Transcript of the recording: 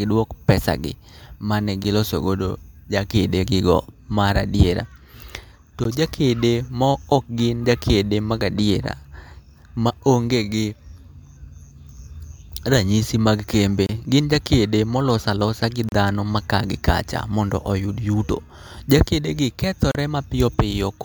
giduok pesa gi mane gilosogodo jakedegigo maradiera. To jakede mo ok gin jakede mag adiera, ma onge gi ranyisi mag kembe gin jakede molosa losa gi dhano ma ka gi kacha mondo yud yuto. Jakedegi kethore mapiyo piyo